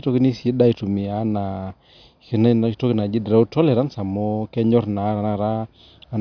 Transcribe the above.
kitokini aitumia enaa ntoki naaji tolerance amu kenyor naa